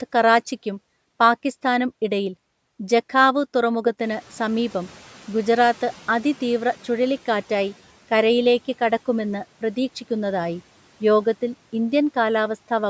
കറാച്ചിക്കും പാകിസ്ഥാനും ഇടയിൽ ജഖാവു തുറമുഖത്തിന് സമീപം ഗുജറാത്ത് അതിതീവ്ര ചുഴലിക്കാറ്റായി കരയിലേയ്ക്ക് കടക്കുമെന്ന് പ്രതീക്ഷിക്കുന്നതായി യോഗത്തില്‍ ഇന്ത്യന്‍ കാലാവസ്ഥാ